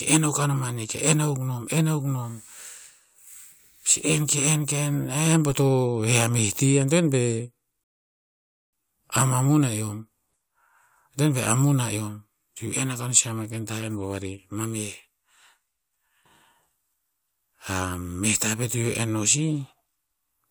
en akuk a noma nih. Ke en- en akuk nom- en akuk nom. pasi en- ke en- ke en e bo to he a meh ti. Antoen be e amoamun na eom. Antoen be amun na eom. Iu en aka no sih ama ken tah en bovarih. Ma meh. A meh tah pet eo to iu en no sih,